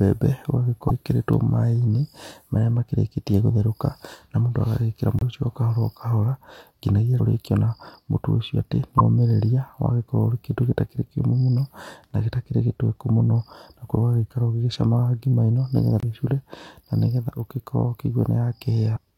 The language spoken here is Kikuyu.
mbembe, ũgagĩkorwo ũgĩkĩrĩtwo maĩ-inĩ, marĩa makĩrĩkĩtie gũtherũka. Na mũndũ agagĩkĩra ũcio o kahora o kahora, kinya rĩrĩa ũrĩkĩona mũtu ũcio atĩ nĩwomĩrĩria, na ũgagĩkorwo ũrĩ kĩndũ gĩtakĩrĩ kĩũmũ mũno, na gĩtakĩrĩ gĩtweku mũno, nakuo ũgagĩikara ũgĩcamaga ngima ĩno nĩgetha ndĩgagĩcure na nĩgetha ũgĩkorwo ũkĩigua nĩyakĩhĩa.